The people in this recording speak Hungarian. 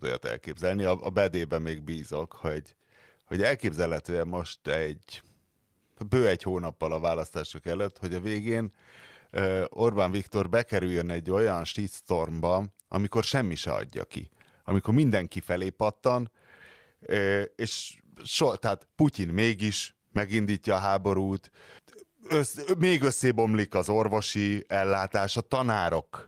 olyat elképzelni, a, a bedében még bízok, hogy, hogy elképzelhetően most egy bő egy hónappal a választások előtt, hogy a végén Orbán Viktor bekerüljön egy olyan shitstormba, amikor semmi se adja ki. Amikor mindenki felé pattan, és so, tehát Putyin mégis megindítja a háborút, össz, még összébomlik az orvosi ellátás, a tanárok